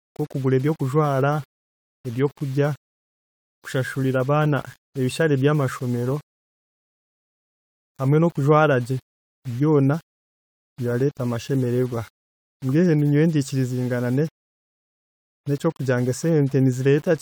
nk'okugura eby'okujwara, ebyokurya, kushashurira abaana ebishare by'amashomero, hamwe n'okujwara gye, byona birareeta amashemererwa mbwenu nyowe ndiikirizingana ne- n'eky'okugira ngu esente nizireeta